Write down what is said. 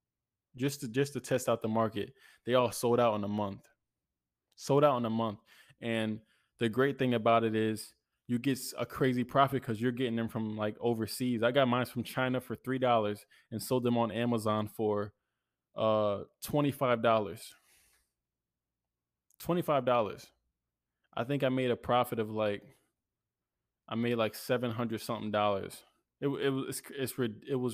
just to just to test out the market. They all sold out in a month. Sold out in a month, and the great thing about it is you get a crazy profit because you're getting them from like overseas. I got mine from China for three dollars and sold them on Amazon for uh twenty five dollars. Twenty five dollars. I think I made a profit of like I made like seven hundred something dollars. It it was it's it was